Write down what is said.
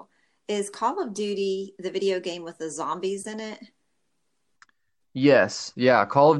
is Call of Duty the video game with the zombies in it? Yes, yeah, Call of